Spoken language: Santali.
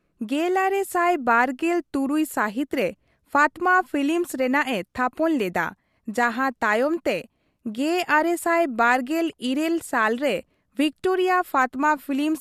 ᱜᱮᱞᱟᱨᱮ ᱥᱟᱭ ᱵᱟᱨᱜᱮᱞ ᱛᱩᱨᱩᱭ ᱥᱟᱹᱦᱤᱛ ᱨᱮ, ᱯᱷᱟᱛᱢᱟ ᱯᱷᱤᱞᱤᱢᱚᱥ ᱨᱮᱱᱟᱜᱼᱮ ᱛᱷᱟᱯᱚᱱ ᱞᱮᱫᱟ, ᱡᱟᱸᱦᱟ ᱛᱟᱭᱚᱢ ᱛᱮ ᱑᱙᱒᱘ ᱥᱟᱞ ᱨᱮ ᱵᱷᱤᱠᱴᱳᱨᱤᱭᱟᱼᱯᱷᱟᱛᱢᱟ ᱯᱷᱤᱞᱤᱢᱚᱥ